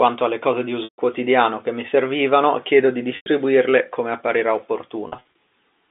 Quanto alle cose di uso quotidiano che mi servivano, chiedo di distribuirle come apparirà opportuno.